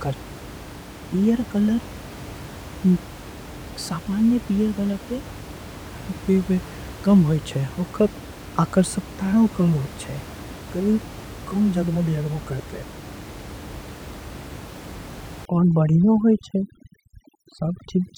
के दिखे छीये पियर कलर सामान्य कलर से। हल्का होई छीये आकर्षक होई छीये जादा जगमग जगमग करे